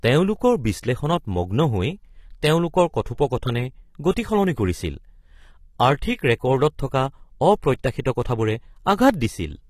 তেওঁলোকৰ বিশ্লেষণত মগ্ন হৈ, তেওঁলোকৰ কথোপকথনে গতি সলনি কৰিছিল, আৰ্থিক ৰেকৰ্ডত থকা অপ্ৰত্যাশিত কথাবোৰে আঘাত দিছিল।